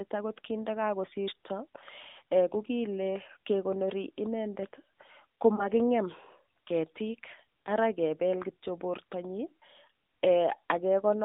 akot kindakakosirta , ko kile kekonori i endet ko making'em ketik ara kepel kityo portonyin ak kekonor